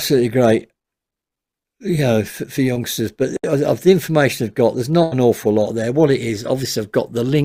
absolutely great you know, for, for youngsters. But of the information I've got, there's not an awful lot there. What it is, obviously, I've got the link